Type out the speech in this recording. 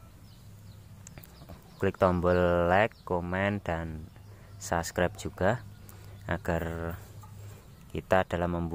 klik tombol like komen dan subscribe juga agar kita dalam